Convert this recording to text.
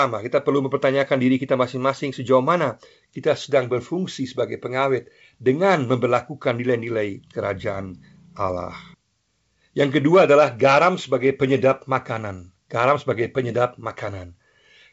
kita perlu mempertanyakan diri kita masing-masing sejauh mana kita sedang berfungsi sebagai pengawet dengan memperlakukan nilai-nilai kerajaan Allah. Yang kedua adalah garam sebagai penyedap makanan. Garam sebagai penyedap makanan.